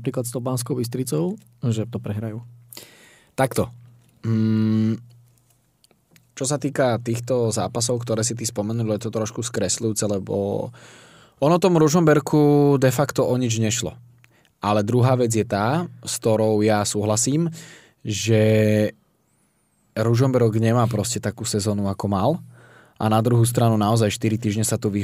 napríklad s Tobánskou Bystricou, že to prehrajú. Takto. Mm, čo sa týka týchto zápasov, ktoré si ty spomenul, je to trošku skresľujúce, lebo ono tom Ružomberku de facto o nič nešlo. Ale druhá vec je tá, s ktorou ja súhlasím, že Ružomberok nemá proste takú sezónu, ako mal a na druhú stranu naozaj 4 týždne sa tu